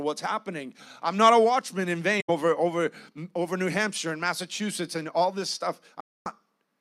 what's happening? I'm not a watchman in vain over over over New Hampshire and Massachusetts and all this stuff. not.